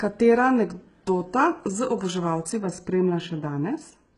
Katera anekdota z oboževalci vas spremlja še danes?